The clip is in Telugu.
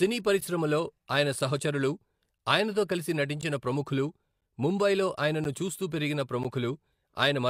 సినీ పరిశ్రమలో ఆయన సహచరులు, ఆయనతో కలిసి నటించిన ప్రముఖులు, ముంబైలో ఆయనను చూస్తూ పెరిగిన ప్రముఖులు ఆయన